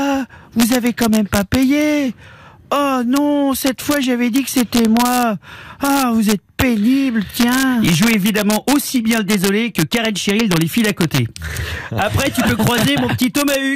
vous avez quand même pas payé. Oh non, cette fois j'avais dit que c'était moi. Ah, vous êtes pénible, tiens. Il joue évidemment aussi bien le désolé que Karen Cheryl dans les fils à côté. Après, tu peux croiser mon petit Thomas Hugues,